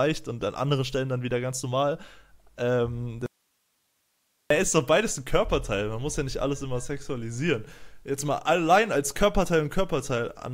leicht und an anderen Stellen dann wieder ganz normal. Ähm, der Hä, ist doch beides ein Körperteil. Man muss ja nicht alles immer sexualisieren. Jetzt mal allein als Körperteil und Körperteil